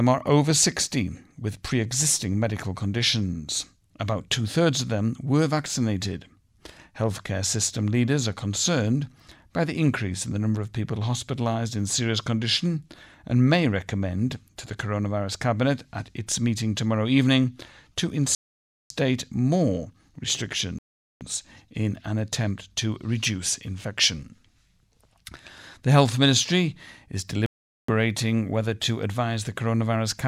are over 60 with pre existing medical conditions. About two thirds of them were vaccinated. Healthcare system leaders are concerned by the increase in the number of people hospitalised in serious condition and may recommend to the Coronavirus Cabinet at its meeting tomorrow evening to instate more restrictions in an attempt to reduce infection. The Health Ministry is deliberating whether to advise the coronavirus